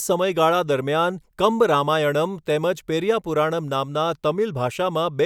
સમયગાળા દરમિયાન કંબરામાયણમ તેમજ પેરીયાપૂરાણમ નામના તમિલ ભાષામાં બે